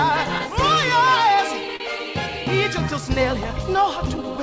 Oh yes, Egypt is nail here, no hot to